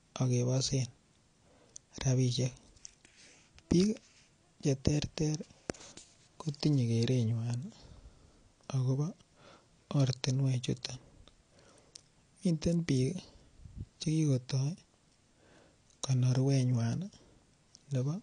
ak kebosen rabisiek bik Che terter kotinyei kerenywan agobo ortinwechuton miten bik Che kigotoi konorwenywan nebo